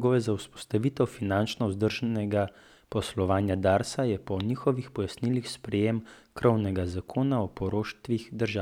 za vzpostavitev finančno vzdržnega poslovanja Darsa je po njihovih pojasnilih sprejem krovnega zakona o poroštvih